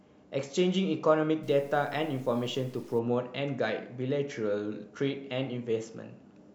exchanging economic data and information to promote and guide bilateral trade and investment